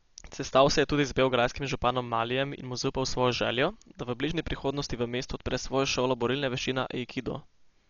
Sestal se je tudi z beograjskim županom Malijem in mu zaupal svojo željo, da v bližnji prihodnosti v mestu odpre svojo šolo borilne veščine aikido.